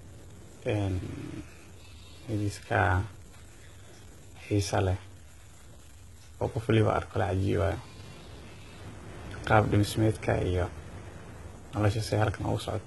iska xiisa leh oo qof waliba oo arko lacajiibayo, qaab dismeedka iyo nolosha sidaay halkan ooga socoto